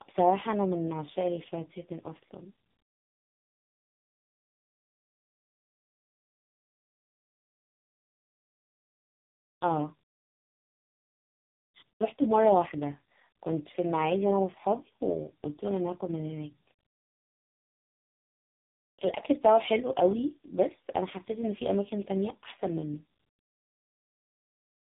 بصراحة أنا من عشاق الفرايد تشيكن أصلا اه رحت مرة واحدة كنت في المعادي أنا وأصحابي وقلت لهم أنا هاكل من هناك الأكل بتاعه حلو قوي بس أنا حسيت إن في أماكن تانية أحسن منه